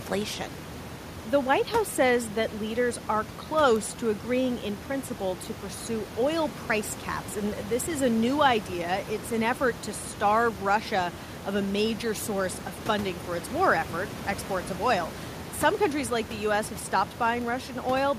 inflation? The White House says that leaders are close to agreeing in principle to pursue oil price caps. And this is a new idea. It's an effort to starve Russia of a major source of funding for its war effort, exports of oil. Some countries like the U.S. have stopped buying Russian oil,